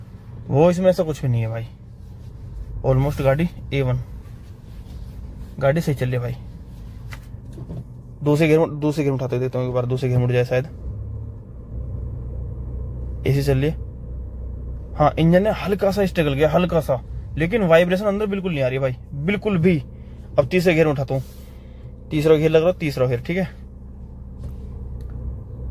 वो इसमें ऐसा कुछ भी नहीं है भाई ऑलमोस्ट गाड़ी ए वन गाड़ी सही चल रही है भाई दूसरे गेम दूसरे गेम उठाते देता हूँ एक बार दूसरे गेम उठ जाए शायद एसी चल लिए हाँ इंजन ने हल्का सा स्ट्रगल किया हल्का सा लेकिन वाइब्रेशन अंदर बिल्कुल नहीं आ रही भाई बिल्कुल भी अब तीसरे घेर उठाता हूँ तीसरा घेर लग रहा तीसरा घेर ठीक है